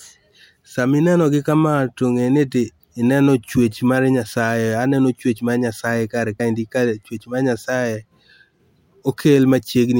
saminenogi kamaa to ng'e ni tineno chuech mar Nyasaye, aneno chuech mar Nyasaye kar kaendi ka chuech mar Nyasaye okel machiegni